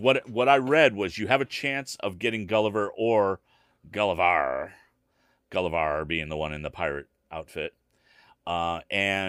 what what I read was you have a chance of getting Gulliver or Gullivar, Gullivar being the one in the pirate outfit. Uh, and